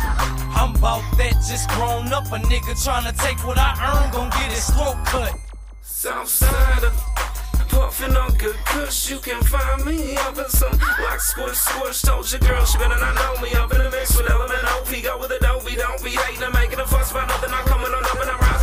I'm about that, just grown up. A nigga tryna take what I earn, gon' get his throat cut. Southside of, puffin' on good kush. You can find me up in some like squish squish. Told your girl she better not